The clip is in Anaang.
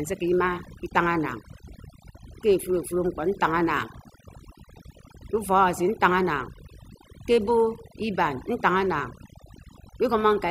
ãseke m̃ma itan añnang. Ke ãfulo̱ ãfuklo̱ ñkpo̱ ñtan ãnnāng, ke ũfo̱k Awasi ñtan ãnnãng kẽ ẽboho̱ ibãn ñtan ãnnañg, īkpiko̱mo̱ ñka